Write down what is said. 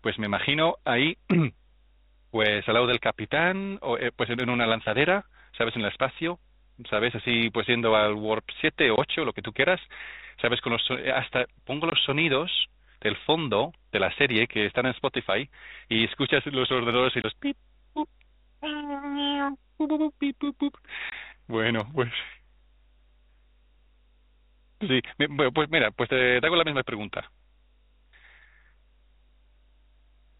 pues me imagino ahí, pues al lado del capitán, o eh, pues en, en una lanzadera, ¿sabes? En el espacio, ¿sabes? Así, pues yendo al Warp 7 o 8, lo que tú quieras, ¿sabes? Con los, so- eh, hasta pongo los sonidos del fondo de la serie que están en Spotify y escuchas los ordenadores y los pip. Bueno, pues sí, mi- bu- pues mira, pues te, te hago la misma pregunta.